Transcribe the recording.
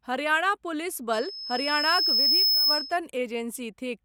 Haryana police बल हरियाणाक विधि प्रवर्तन एजेंसी थिक।